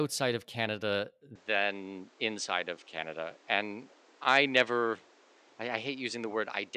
outside of Canada than inside of Canada. And I never, I, I, hate using the word